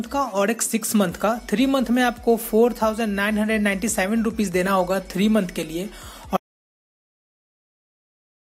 का और एक सिक्स मंथ का थ्री मंथ में आपको four thousand nine hundred ninety seven rupees देना होगा थ्री मंथ के लिए और